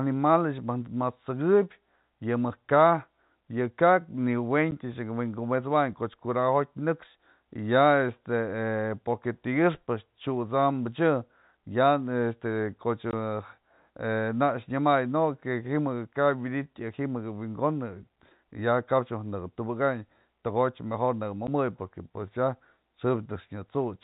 animal ma'as t'sëkëbyë yë mëjk ka'a, yë ka'a nëwëntyë kë wynkumet'sëwayn ku'u kura jotyë nëkxë, ya este porque ti'ikyaxpë t'syudsambëch yë, ya este ko'o ech nak nyamëy ji'im yë ka'a widytë ji'im yë wi'in ko'onë ya kap mëjk nëkë tubëkayn tëko'otyë mejor nëkë mëmëy porque ya xëbyë nëk nya t'such.